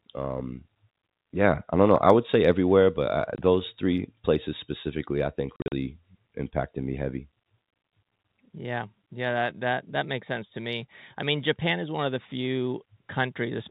Um, yeah, I don't know. I would say everywhere, but I, those three places specifically, I think really impacted me heavy. Yeah, yeah, that that that makes sense to me. I mean, Japan is one of the few countries,